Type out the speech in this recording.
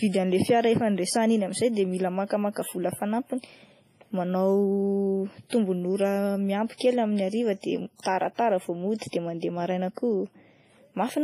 ividy an'le fiara efa noresahana iny amin'izay de mila makamaka vola fanampiny, manao tombon'ora miampy kely amin'ny hariva de taratara vo mody de mandeha maraina ko oh, mafy